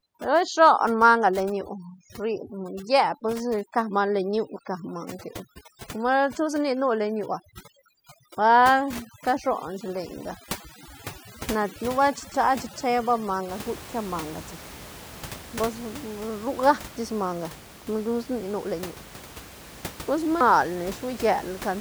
osh shon manga len ñu rri llel pus rca manga le ñu rca manga que nubuelt shusa nic nu len ñu ah pa ca shon shi lenga na nubuelt chin cha a chi cheba manga guitk manga chic pus ru gac tis manga com chusa nic nu len ñu pus mal ne ish hui llel ne cansa